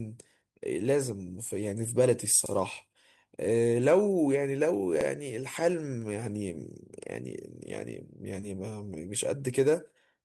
آه، لازم في يعني في بلدي الصراحه آه، لو يعني لو يعني الحلم يعني يعني يعني يعني ما مش قد كده